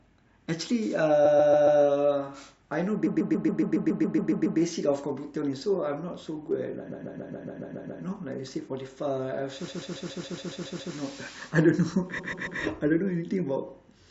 actually uh I know basic of computer only so I'm not so good at like you know you said spotify I also know I don't know I don't know anything about